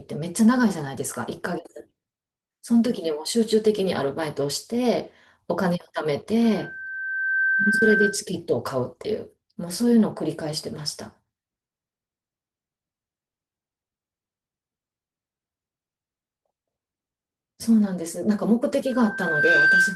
ってめっちゃ長いじゃないですか、1ヶ月。その時にもう集中的にアルバイトをして、お金を貯めて、それでチケットを買うっていう、もうそういうのを繰り返してました。そうなんです。なんか目的があったので、私